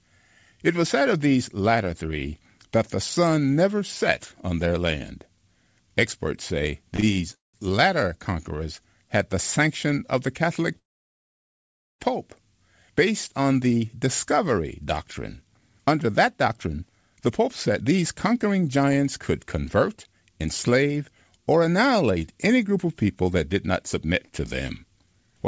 It was said of these latter three that the sun never set on their land. Experts say these latter conquerors had the sanction of the Catholic Pope, based on the discovery doctrine. Under that doctrine, the Pope said these conquering giants could convert, enslave, or annihilate any group of people that did not submit to them.